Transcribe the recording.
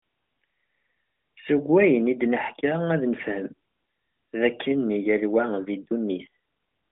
Seg wayen id-neḥka ad nefhem, d akken yal wa di ddunit.